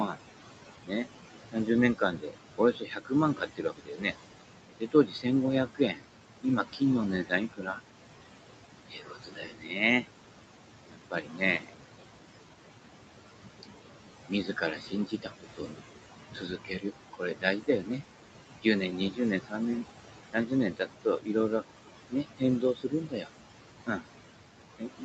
万。ね。30年間でおよそ100万買ってるわけだよね。で、当時1500円。今、金の値段いくらっていうことだよね。やっぱりね、自ら信じたことをね、続ける。これ大事だよね。10年、20年、3年、30年経つといろいろね、変動するんだよ。うん。だい